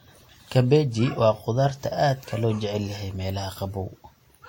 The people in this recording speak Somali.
Kabeji waa khudaarta aadka loo jecel yahay meelaha qabow.